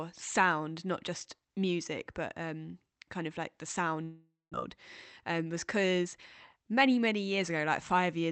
sound, not just music, but um, kind of like the sound world, um, was because many, many years ago, like five years